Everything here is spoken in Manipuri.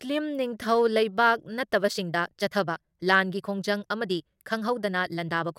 ꯅꯤꯡꯊꯧ ꯂꯩꯕꯥꯛ ꯅꯠꯇꯕꯁꯤꯡꯗ ꯆꯠꯊꯕ ꯂꯥꯟꯒꯤ ꯈꯣꯡꯖꯪ ꯑꯃꯗꯤ ꯈꯪꯍꯧꯗꯅ ꯂꯥꯟꯗꯥꯕ